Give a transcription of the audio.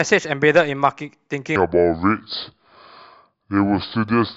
message embedded in market thinking about rates they would studiously